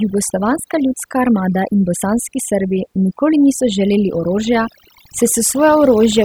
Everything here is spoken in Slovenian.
Jugoslovanska ljudska armada in bosanski Srbi nikoli niso želeli orožja, saj so svoje orožje